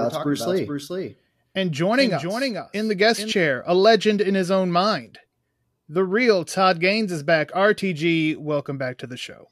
we're talking about is Bruce Lee. And joining us in the guest chair, a legend in his own mind, the real Todd Gaines is back. RTG, welcome back to the show.